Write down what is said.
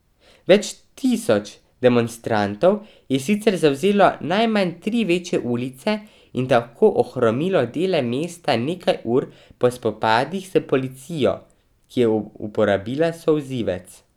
Več tisoč demonstrantov je sicer zavzelo najmanj tri večje ulice in tako ohromilo dele mesta nekaj ur po spopadih s policijo, ki je uporabila solzivec.